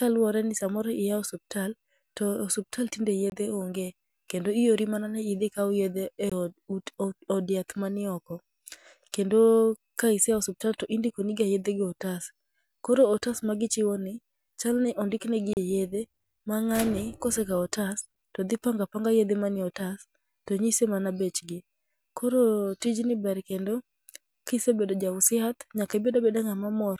kaluwore ni samoro iya e osuptal, to osuptal tinde yedhe onge, kendo iori mana ni idhi ikaw yedhe e od yath mani oko. Kendo ka iseya osiptal to indikoni ga yedhe go e otas, koro otas ma gichiwo ni, chalni odhikne gie yedhe. Ma ng'ani kosekawo otas, to dhi panga apanga yedhe manie otas to nyise mana bechgi. Koro tijni ber kendo kisebed jaus yath, nyaka ibed abeda ng'ama omor